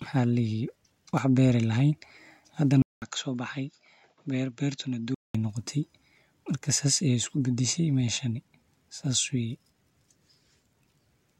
maxa laa dihi jiire wax beer aah laheyn. hadana waxa kasoo baxay beer bertuuna dowg ayeey noqotay markaa sas ayey iskuu badashee meshaani marka sas weye.